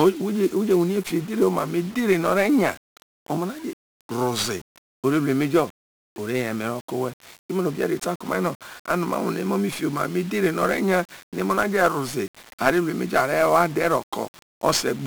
de no re nya omo ne je ro ze wore oregha keme no obe eri ota ko ma no ma wune emo flo oma mo edheru no are nyo no emo na je̱ro̱ ze ave hu edhere no are nya ave je̱ wo adhe̱ ro ko ore gbo